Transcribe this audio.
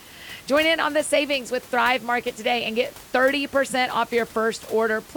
Join in on the savings with Thrive Market today and get 30% off your first order